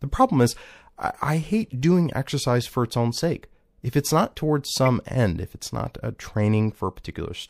The problem is, I, I hate doing exercise for its own sake. If it's not towards some end, if it's not a training for a particular